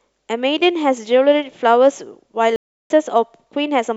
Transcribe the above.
a maiden has jewelled flowers while princess or queen has a